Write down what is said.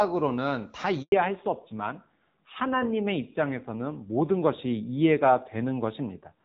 생각으로는 다 이해할 수 없지만 하나님의 입장에서는 모든 것이 이해가 되는 것입니다.